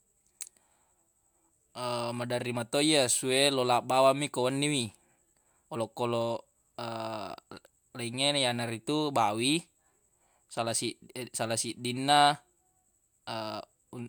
maderri mato ye asu e lolang bawammi ko wenni wi olokoloq laingnge yanaritu bawi sala sid- sala siddinna un-